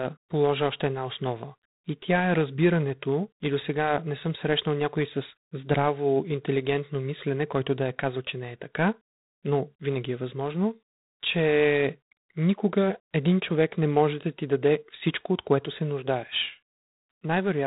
положа още една основа. И тя е разбирането, и до сега не съм срещнал някой с здраво, интелигентно мислене, който да е казал, че не е така, но винаги е възможно, че никога един човек не може да ти даде всичко, от което се нуждаеш. Най-вероятно